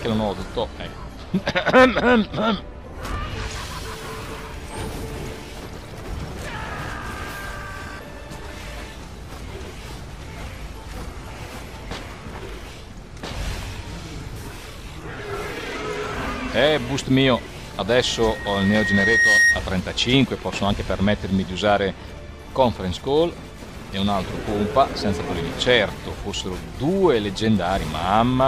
la nuova tutto eh. Eh, boost mio, adesso ho il Neo Generator a 35, posso anche permettermi di usare Conference Call e un altro pompa senza problemi. Certo, fossero due leggendari, mamma